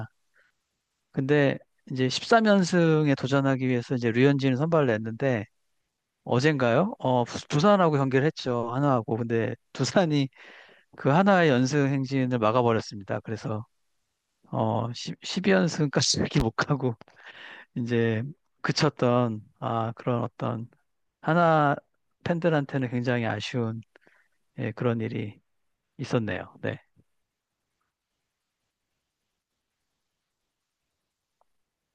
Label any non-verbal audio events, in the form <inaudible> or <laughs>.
근데 이제 13연승에 도전하기 위해서 이제 류현진을 선발을 냈는데 어젠가요? 어 부- 두산하고 경기를 했죠. 하나하고. 근데 두산이 그 하나의 연승 행진을 막아버렸습니다. 그래서 어 10, 2연승까지 <laughs> 이렇게 못 가고 이제 그쳤던 아 그런 어떤 하나 팬들한테는 굉장히 아쉬운 예, 그런 일이 있었네요. 네.